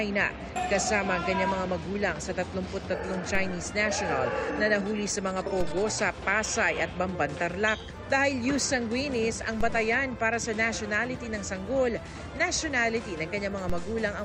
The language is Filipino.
China kasama ang kanyang mga magulang sa 33 Chinese national na nahuli sa mga pogo sa Pasay at Bambantarlak. Dahil Yus Sanguinis ang batayan para sa nationality ng sanggol, nationality ng kanyang mga magulang ang